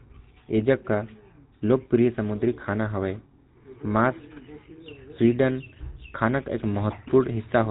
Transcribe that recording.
यहा के लोकप्रिय